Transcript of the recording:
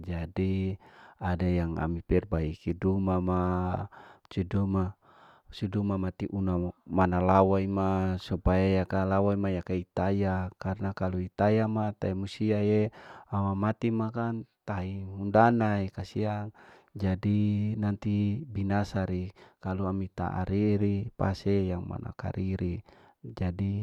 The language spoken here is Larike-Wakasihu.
jadi ada yang ami perbaiki duma ma su duma, suduma mati una ma manalawai ma supaya kalau maya ei kei taya na kalau mutaya ma tai musia eeawa mati makang tahie undana ekasiang jadi nanti binasa rei kalau ami taariri pase manakariri jadi